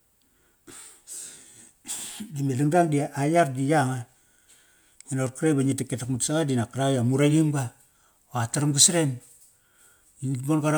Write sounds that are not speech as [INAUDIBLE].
[NOISE] Dime dangdang di a, a yar di yanga, ngia naqot karak i ngi tak e takmat saqa dinak karak ak i a muraqim ga. Ba qa taram ga saren va ngin bon ga